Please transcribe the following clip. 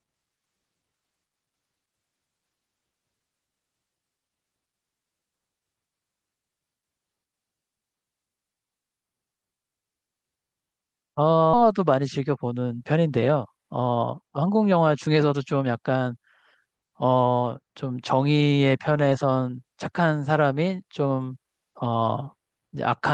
어, 영화도 많이 즐겨 보는 편인데요. 어, 한국 영화 중에서도 좀 약간 어, 좀 정의의 편에선 착한 사람이 좀, 어, 이제 악한